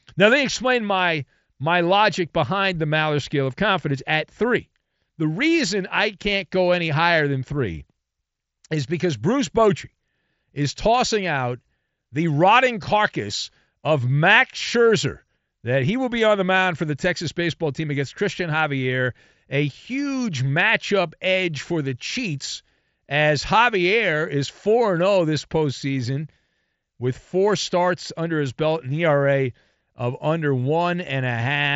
Now they explained my my logic behind the Maller scale of confidence at three. The reason I can't go any higher than three is because Bruce Bochy is tossing out the rotting carcass of Max Scherzer that he will be on the mound for the Texas baseball team against Christian Javier, a huge matchup edge for the Cheats as Javier is 4 0 this postseason with four starts under his belt and ERA of under one and a half,